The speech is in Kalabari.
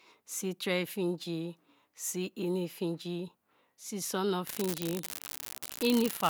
si tre fingi siini fingi, bi so no fingi, inifa